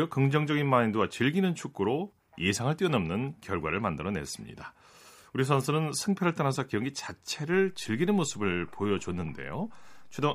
긍정적인 마인드와 즐기는 축구로 예상을 뛰어넘는 결과를 만들어냈습니다. 우리 선수는 승패를 떠나서 경기 자체를 즐기는 모습을 보여줬는데요. 최동,